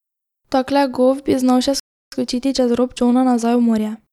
Takle gof bi znal še skočiti čez rob čolna nazaj v morje.